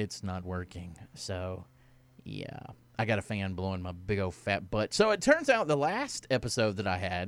It's not working. So yeah. I got a fan blowing my big old fat butt. So it turns out the last episode that I had